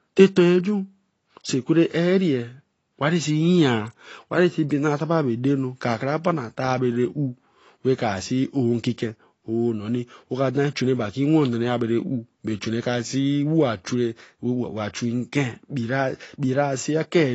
tate ajun sai ku erri ye, ra see ye mai. why ra see bina bada abere dey nu ka kra bana tra bere oou weeh kra see owe nkiken owe nonii. nonne